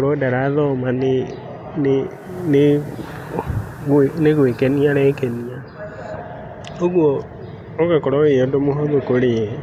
ndarathoma nĩ nĩ nĩgwĩkenia arekenia ũguo ũgakorwo wĩũndũ mũhũthũ kũrĩ yee